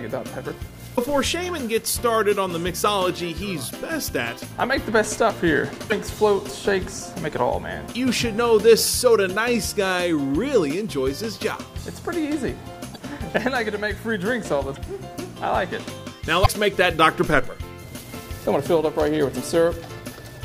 get Dr. Pepper. Before Shaman gets started on the mixology he's best at, I make the best stuff here. Drinks, floats, shakes, I make it all, man. You should know this soda nice guy really enjoys his job. It's pretty easy, and I get to make free drinks all the I like it. Now let's make that Dr. Pepper. So I'm gonna fill it up right here with some syrup.